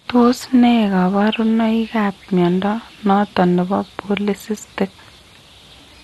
Tos nee kabarunaik ab mnyondo noton nebo Polycystic ?